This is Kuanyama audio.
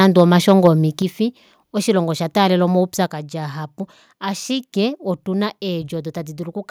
nande omashongo omikifi oshilongo osha taalela omaupyakadi aahapu ashike otuna eendjo odo tadi dulu oku